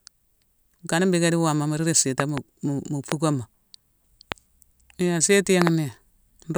lacki. Nkan na bhické idi woma mu di rispité mu- mu- fuckoma. Di a azéyeti yangh né, nru